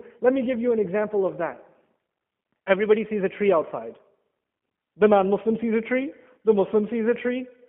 Let me give you an example of that. Everybody sees a tree outside. The non Muslim sees a tree, the Muslim sees a tree,